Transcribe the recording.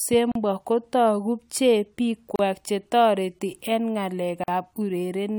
kipsebwo kotako bcheei pikwak chetareti eng ngalek ap urerindo